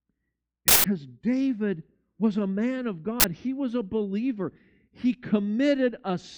Because David was a man of God, he was a believer. He committed a